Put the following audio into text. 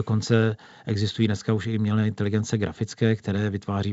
Dokonce existují dneska už i umělé inteligence grafické, které vytváří